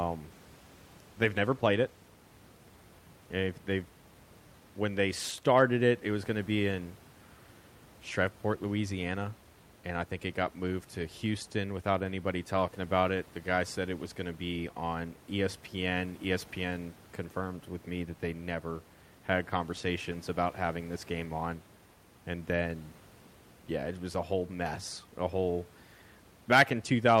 Um, they've never played it. If they've when they started it, it was going to be in Shreveport, Louisiana, and I think it got moved to Houston without anybody talking about it. The guy said it was going to be on ESPN. ESPN confirmed with me that they never had conversations about having this game on, and then yeah, it was a whole mess, a whole. Back in